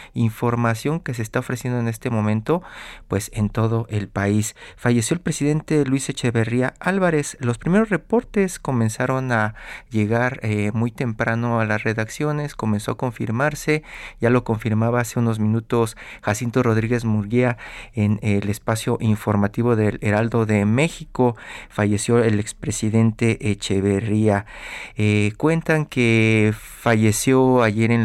información que se está ofreciendo en este momento, pues en todo el país. Falleció el presidente Luis Echeverría Álvarez. Los primeros reportes comenzaron a llegar eh, muy temprano a las redacciones, comenzó a confirmarse, ya lo confirmaba hace unos minutos Jacinto Rodríguez Murguía en el espacio informativo del Heraldo de México. Falleció el expresidente Echeverría. Eh, cuenta que falleció ayer en